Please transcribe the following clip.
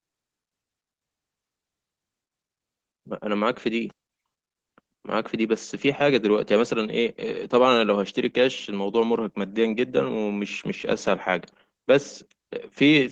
انا معاك في دي معاك في دي بس في حاجة دلوقتي يعني مثلا ايه إيه، طبعا انا لو هشتري كاش الموضوع مرهق ماديا جدا ومش مش اسهل حاجة بس في